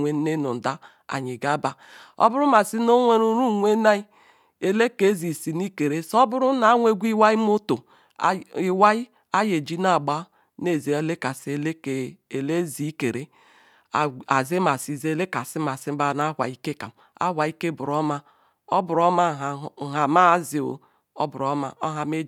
we nne nu nda ayegaba oburu masi nu rumu wenar ele zicinuillozn zoburu awegu iweal motto ayeti na gba motto hekan zbki zkare azemasi zzlek ba nu awha ike kekam awha ike buro ma, oburoma nhamazi oha nyi